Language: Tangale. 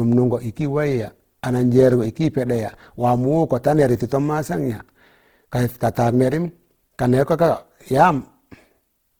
nụm nụngọ ịkị wayị ya? ananjẹẹrgọ ịkị pẹɗẹya?, wamọ wụ kọ ta nẹrị tọm masan ya? ka tag nẹrịm, ka nẹrụk kọka yam,